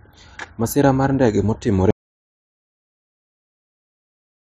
Masira mar ndege motimore